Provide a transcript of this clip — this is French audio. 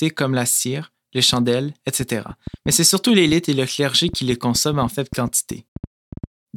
comme la cire, les chandelles, etc. Mais c'est surtout l'élite et le clergé qui les consomment en faible quantité.